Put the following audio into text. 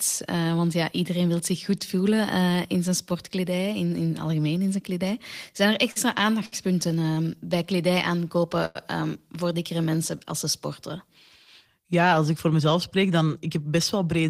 Eh, want ja, iedereen wil zich goed voelen in zijn sportkledij, in, in algemeen in zijn kledij. Zijn er extra aandachtspunten ehm, bij kledij aankopen voor dikkere mensen als ze sporten? Ja, als ik voor mezelf spreek, dan ik heb best wel brede